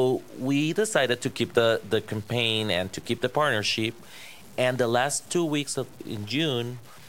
we decided to keep the the campaign and to keep the partnership, and the last two weeks of in June,